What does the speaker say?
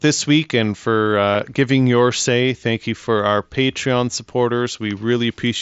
this week and for uh, giving your say. Thank you for our Patreon supporters. We really appreciate